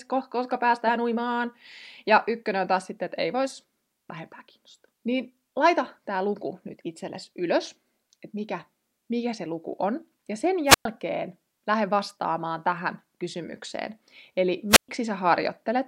koska päästään uimaan. Ja ykkönen on taas sitten, että ei voisi vähempää kiinnostaa. Niin laita tämä luku nyt itsellesi ylös että mikä, mikä se luku on. Ja sen jälkeen lähde vastaamaan tähän kysymykseen. Eli miksi sä harjoittelet?